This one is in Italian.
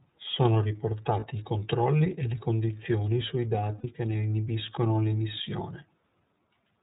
Sono riportati i controlli e le condizioni sui dati che ne inibiscono l'emissione.